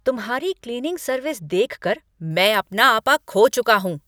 तुम्हारी cleaning service देखकर मैं अपना आपा खो चुका हूँ।